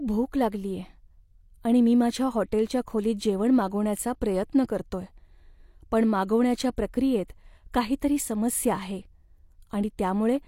भूक लागलीये, आणि मी माझ्या हॉटेलच्या खोलीत जेवण मागवण्याचा प्रयत्न करतोय, पण मागवण्याच्या प्रक्रियेत काहीतरी समस्या आहे आणि त्यामुळे